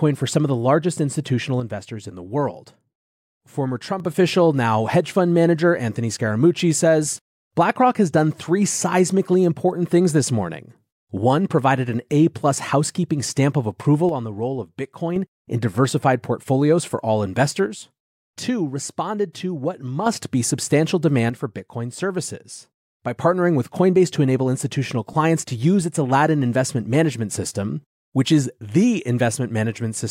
for some of the largest institutional investors in the world. Former Trump official, now hedge fund manager Anthony Scaramucci says BlackRock has done three seismically important things this morning. One provided an A plus housekeeping stamp of approval on the role of Bitcoin in diversified portfolios for all investors. Two responded to what must be substantial demand for Bitcoin services. By partnering with Coinbase to enable institutional clients to use its Aladdin investment management system, which is the investment management